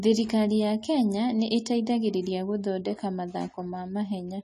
Thirikari ya Kenya nĩ ĩteithagĩrĩria gũthondeka mathako ma mahenya.